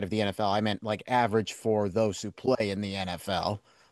of the NFL. I meant like average for those who play in the NFL.